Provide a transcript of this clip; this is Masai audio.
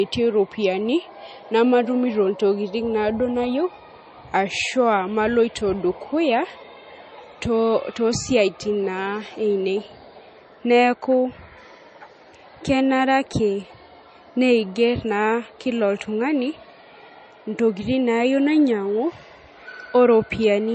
ropiyiani ,nematumito naduo ntokiting nayieu ashua naloito dukuya toosiaitin naa ainei. neeku kenare naake neiger kila oltungani ntokiting naayieu neinyangu oropiyini